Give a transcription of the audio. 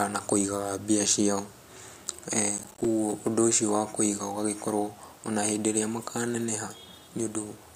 na kũigaga mbia ciao. Koguo ũndũ ũcio wa kũiga ũgagĩkorwo ona hĩndĩ ĩrĩa makaneneha nĩ ũndũ,